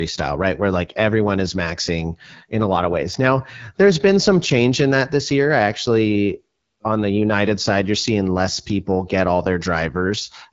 style, right? Where like everyone is maxing in a lot of ways. Now, there's been some change in that this year. I actually on the United side, you're seeing less people get all their drivers